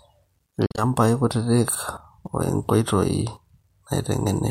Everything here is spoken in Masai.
Ilchambai kutitik ooenkoitoi naitengenisho